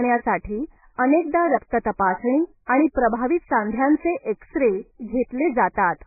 करण्यासाठी अनेकदा रक्ततपासणी आणि प्रभावित सांध्यांचे एक्स रे घेतले जातात.